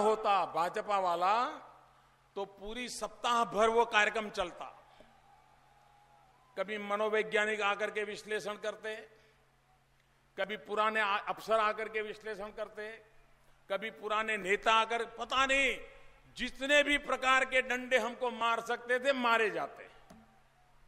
होता भाजपा वाला तो पूरी सप्ताह भर वो कार्यक्रम चलता कभी मनोवैज्ञानिक आकर के विश्लेषण करते कभी पुराने अफसर आकर के विश्लेषण करते कभी पुराने नेता आकर पता नहीं जितने भी प्रकार के डंडे हमको मार सकते थे मारे जाते